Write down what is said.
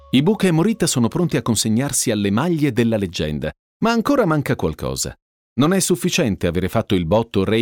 Ibuka e Morita sono pronti a consegnarsi alle maglie della leggenda, ma ancora manca qualcosa. Non è sufficiente avere fatto il botto